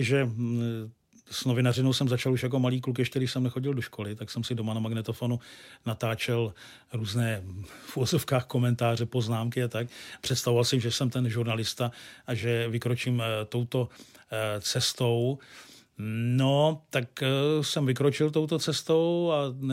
že mm, s novinařinou jsem začal už jako malý kluk, ještě když jsem nechodil do školy, tak jsem si doma na magnetofonu natáčel různé v úzovkách komentáře, poznámky a tak. Představoval jsem, že jsem ten žurnalista a že vykročím eh, touto eh, cestou. No, tak eh, jsem vykročil touto cestou a dneska